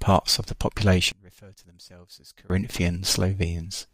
parts of the population refer to themselves as Carinthian Slovenes.